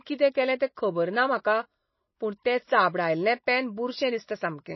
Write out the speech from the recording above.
कितें केलें तें खबर ना म्हाका पूण तें चाबडायल्लें पेन बुरशें दिसता सामकें.